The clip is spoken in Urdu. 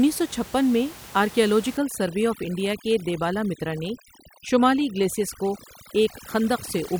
انیس سو چھپن میں آرکیالوجیکل سروے آف انڈیا کے دیبالا مترا نے شمالی گلیسیس کو ایک خندق سے